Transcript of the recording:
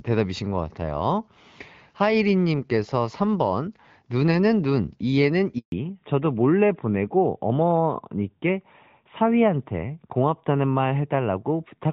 대답이신 것 같아요. 하이리님께서 3번 눈에는 눈 이에는 이 저도 몰래 보내고 어머니께 사위한테 고맙다는 말 해달라고 부탁할